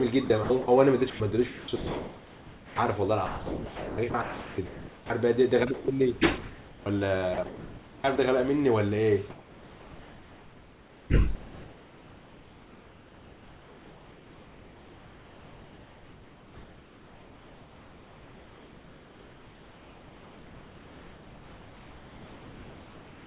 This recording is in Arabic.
جميل جدا او او انا ما اديتش ما اديتش فرصته مش عارف والله العظيم بس ما ما جاش معاها سكه كده مش عارف بقى ده ده غباء مني ولا مش عارف ده غباء مني ولا ايه